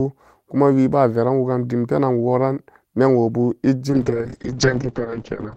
kuma wiiba veran wugan dimpenan enworan memwobu ejimte ejangi penan kenan